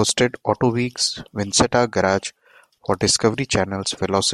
hosted "Autoweek's Vinsetta Garage" for Discovery Channel's Velocity